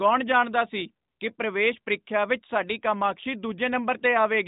ਕੌਣ ਜਾਣਦਾ ਸੀ ਕਿ ਪ੍ਰਵੇਸ਼ ਪ੍ਰੀਖਿਆ ਵਿਚ ਸਾਡੀ ਕਾਮਾਕਸ਼ੀ ਦੂਜੇ ਨੰਬਰ 'ਤੇ ਆਵੇਗੀ?